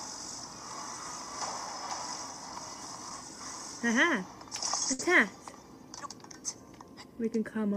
Aha! A task! We can come